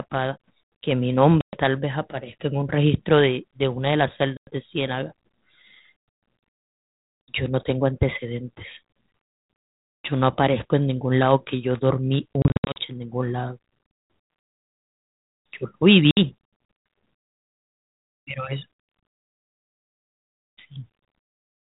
grapada, que mi nombre tal vez aparezca en un registro de, de una de las celdas de Ciénaga, yo no tengo antecedentes. Yo no aparezco en ningún lado que yo dormí una noche en ningún lado. Yo lo viví, pero eso sí.